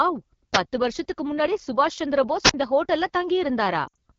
பத்து வருஷத்துக்கு முன்னாடி சுபாஷ் சந்திர போஸ் இந்த ஹோட்டல்ல தங்கியிருந்தாரா?